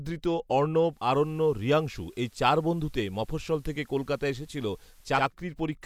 অর্ণব, আরণ্য, ঋয়াংশু এই চারবন্ধুতে মফঃস্বল থেকে কলকাতা এসেছিল চাকরির পরীক্ষার